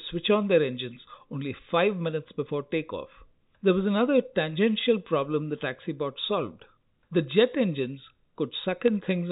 switch on their engines only five minutes before takeoff. There was another tangential problem the taxi bot solved. The jet engines could suck in things